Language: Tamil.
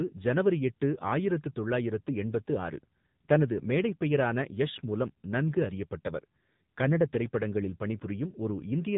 ஜனவரி எட்டு, ஆயிரத்து தொள்ளாயிரத்து எண்பத்து ஆறு, தனது மேடைப் பெயரான யஷ் மூலம் நன்கு அறியப்பட்டவர், கன்னட திரைப்படங்களில் பணிபுரியும் ஒரு இந்திய